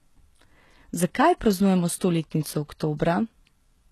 Zakaj praznujemo stoletnico oktobra?